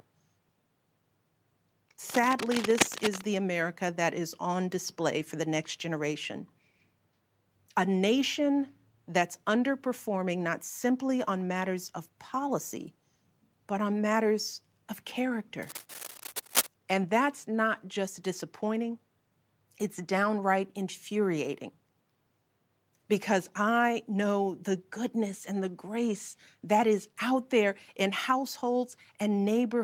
Sadly, this is the America that is on display for the next generation. A nation that's underperforming not simply on matters of policy, but on matters of character. And that's not just disappointing, it's downright infuriating because I know the goodness and the grace that is out there in households and neighborhoods